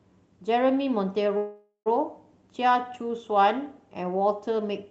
Jeremy Monteiro Chia Choo Suan and Walter